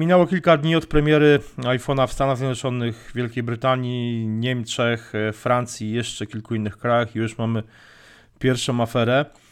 Minęło kilka dni od premiery iPhone'a w Stanach Zjednoczonych, Wielkiej Brytanii, Niemczech, e, Francji jeszcze kilku innych krajach i już mamy pierwszą aferę